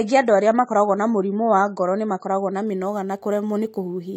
Kaingĩ andũ arĩa makoragwo na mũrimũ wa ngoro nĩ makoragwo na mĩnoga na kũremwo nĩ kũhuhia.